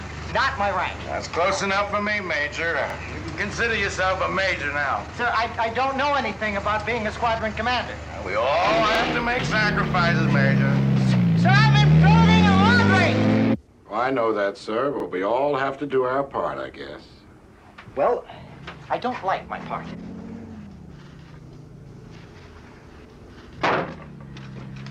Not my rank. That's close enough for me, Major. You can consider yourself a major now. Sir, I, I don't know anything about being a squadron commander. we all have to make sacrifices, Major. Sir, I've been building a laundry! Oh, I know that, sir, but we all have to do our part, I guess. Well, I don't like my part.